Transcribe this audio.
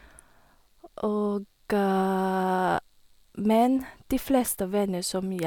og Men de fleste venner som jeg